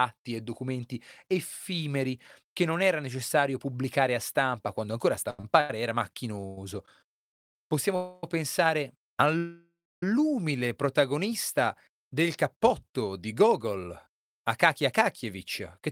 atti e documenti effimeri che non era necessario pubblicare a stampa quando ancora stampare era macchinoso. Possiamo pensare all'umile protagonista del cappotto di Gogol, Akaki Akakievich, che